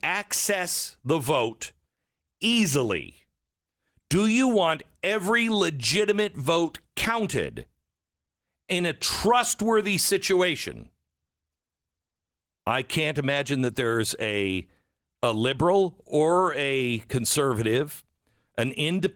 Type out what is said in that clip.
access the vote easily? Do you want every legitimate vote counted in a trustworthy situation? I can't imagine that there's a a liberal or a conservative, an